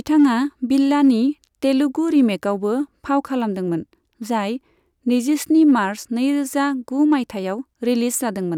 बिथाङा बिल्लानि तेलुगु रिमेकआवबो फाव खालामदोंमोन, जाय नैजिस्नि मार्च नैरोजा गु माइथायाव रिलिज जादोंमोन।